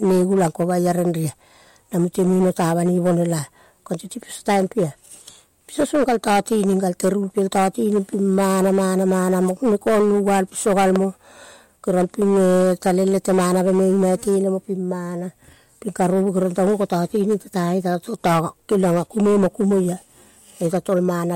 ne gulang ko baia rerea. Na mute meno ta banoi bonela. Konte ti piso taim pea. Piso song gal tating gal te rul piel tatining ping mana, mana, mana mo ne kong noval piso gal mo keriong pinge tale lete manave ima itele mo pimana ping karovu gerel tango ko tatining te taio ta kelionga kunoi mo kumoia tong iota tol manal